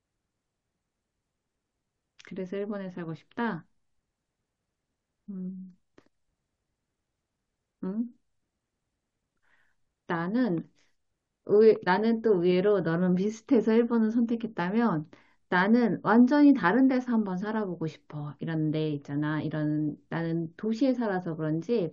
그래서 일본에 살고 싶다? 음, 음. 나는, 의, 나는 또 의외로 너는 비슷해서 일본을 선택했다면 나는 완전히 다른 데서 한번 살아보고 싶어. 이런 데 있잖아. 이런, 나는 도시에 살아서 그런지